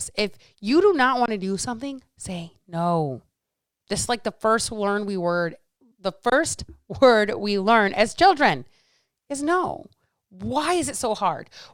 If you do not want to do something, say no. This is like the first learn we word, the first word we learn as children is no. Why is it so hard?